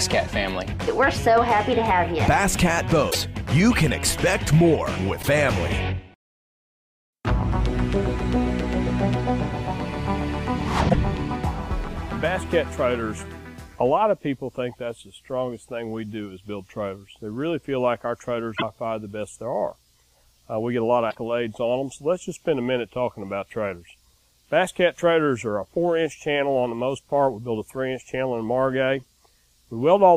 Basscat family. We're so happy to have you. Basscat Boats. You can expect more with family. Basscat trailers, a lot of people think that's the strongest thing we do is build trailers. They really feel like our trailers by far the best there are. Uh, we get a lot of accolades on them. So let's just spend a minute talking about traders. Basscat traders are a four inch channel on the most part. We build a three inch channel in Margay. We weld all